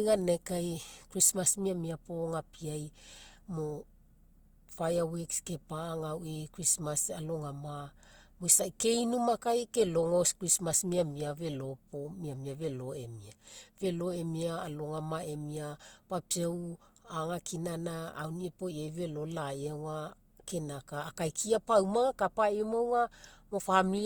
ganinagai kai christmas miamia puo mo fireworks kepagauii christmas alogama. Ke'inu ma kai ke logo christmas miamia felo puo miamia felo emia. Felo emia alogama emia papiau aga akina gaina auni epoiai felo lai aga keinaka, akaikia pauma aga agakapaii mo aga mo famili